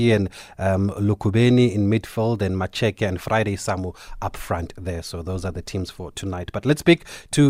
and uh, um, Lukubeni in midfield and Macheke and Friday Samu up front there. So those are the teams for tonight. But let's speak to